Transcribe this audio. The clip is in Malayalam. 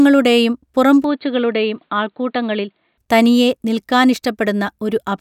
പൊങ്ങച്ചങ്ങളുടേയും പുറംപൂച്ചുകളുടേയും ആൾക്കൂട്ടങ്ങളിൽ തനിയെ നിൽക്കാനിഷ്ടപ്പെടുന്ന ഒരു